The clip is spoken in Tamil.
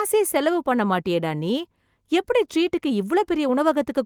காசே செலவு பண்ண மாட்டியேடா நீ, எப்படி ட்ரீடுக்கு இவ்வளவு பெரிய உணவகத்துக்கு